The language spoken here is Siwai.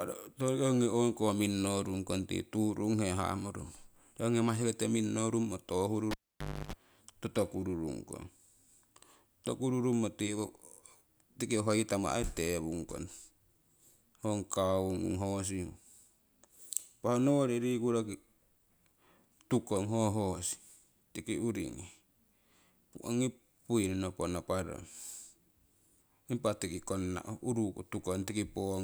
rokii ongii oko minnorungkong tii turunghe hamorumo, roki ongi masikete mingnorummo toohururummo totokururunmo, totokururummo tii hoitamo aii teewungkong ho cow ngung hosi ngung. Impah ho nowori rikuu rokimanni tukong ho hosi tiki uriingi ongi buini nopo naparong, impa tiki konna tukong tiki poongkoh